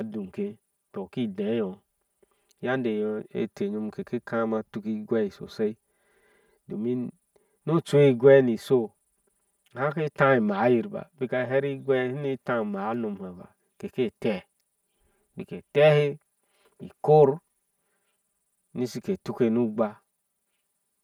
duŋkhe toh ki denyo yande eteenyom keke kama tuki igwei shosai domin ni ocu é ígwel ni sho ke hake táá ke ke mayir báa bika her igwe hune táá ke ke maa unom hávbáá keke teeh bike teehe ikoor nisi ke tuke ni ugbah